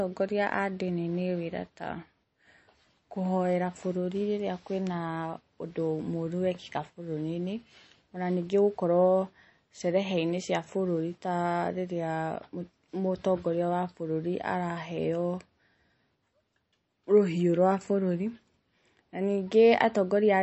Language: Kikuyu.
atongoria a ndini nĩ wĩra ta kũhoera bũrũri rĩrĩa kwĩna ũndũ mũũru wekĩka bũrũri-inĩ na ningĩ gũkorwo sherehe inĩ cia bũrũri ta rĩrĩa Mũtongoria wa bũrũri araheo rũhiũ rwa bũrũri. Na ningĩ atongoria a